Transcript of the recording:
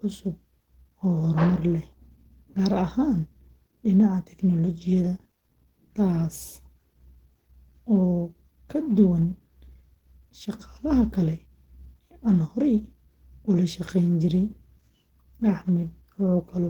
cusub oo horumar leh, gaar ahaan dhinaca tiknoolajiyada, taasoo ka duwan shaqaalaha kale ee aan horay ula shaqeyn jiray. Axmed wuxuu kaloo